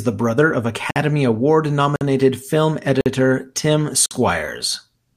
the brother of Academy Award-nominated film editor Tim Squyres.